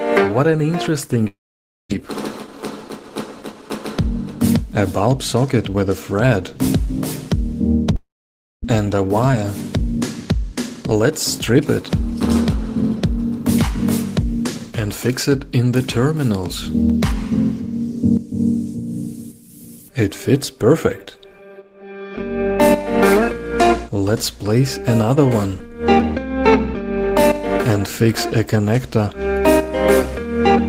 What an interesting A bulb socket with a thread. And a wire. Let's strip it. And fix it in the terminals. It fits perfect let's place another one and fix a connector.